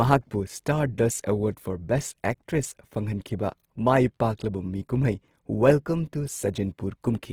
ꯃꯍꯥꯛꯄꯨ Stardust award for best actress ꯐꯪꯍꯟꯈꯤꯕ, ꯃꯥꯏ ꯄꯥꯛꯂꯕ ꯃꯃꯤ ꯀꯨꯝꯍꯩ ꯋꯦꯜꯀꯝ ꯇꯨ ꯁꯖꯖꯟꯄꯨꯔ ꯀꯨꯝꯈꯤ꯫